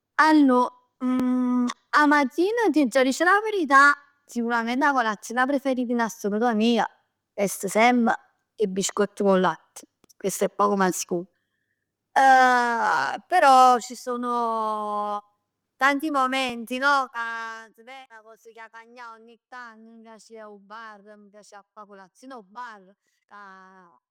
Allor 'a matin t'aggia dicere 'a verità, sicurament 'a colazione preferita mia, foss semp 'e biscott cu 'o latt. Chest è poc ma sicuro. Però ci sono tanti momenti ca t' ven 'a cos che 'a cagnà ogni tanto, mi piace a ji dint 'o bar, m' piace 'a fa colazione 'o bar a